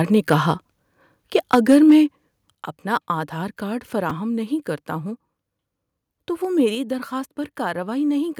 نے کہا کہ اگر میں اپنا آدھار کارڈ فراہم نہیں کرتا ہوں تو وہ میری درخواست پر کارروائی نہیں